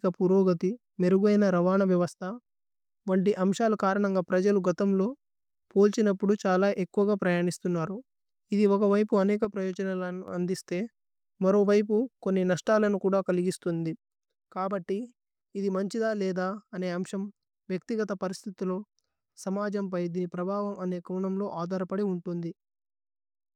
പുരോഗതി, മിരുഗയന രവന വിവസ്ഥ, വന്തി അമ്ശലു കരനന്ഗ പ്രജലു ഗതമ് ലു, പോല്ഛിന് അപുദു ഛല ഏക്കോ ക പ്രയനിശ്തിന്വരു। ഇതി വഗ വൈപു അനേക പ്രയജന ലന അന്ദിശ്ഥേ, മരോ വൈപു കോനി നസ്തലാനു കുദ കലിഗിശ്തിനുന്ദി। കാബത്തി ഇതി മന്ഛിദ ലേദ, അനേ അമ്ശമ്, വേക്തി ഗത പരിസ്തിത്ലു സമജമ് പൈദിനി പ്രവവമ് അനേ കൌനമ് ലു ആദരപദി ഉന്ദുന്ദി।